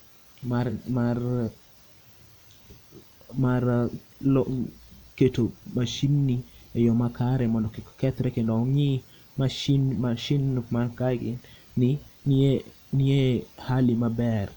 mar keto mashin ni e yo makare mondo kik kethre. Kendo ong'i mashin, mashin man kae gi nie, nie hali maber.